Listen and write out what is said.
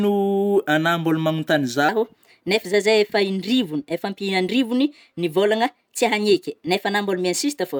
Magnino anao mbôla magnotany zaho; nefa zaho zay efa in-drivony efa ampy an-drivony nivolagna tsia agneky nefa anao mbôla miensista fô,